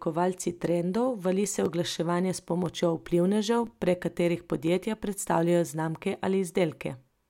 narekovalci trendov, vali se oglaševanje s pomočjo vplivnežev, prek katerih podjetja predstavljajo znamke ali izdelke.